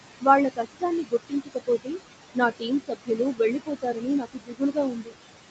వాళ్ళ కష్టాన్ని గుర్తించకపోతే నా టీమ్ సభ్యులు వెళ్లిపోతారని నాకు దిగులుగా ఉంది.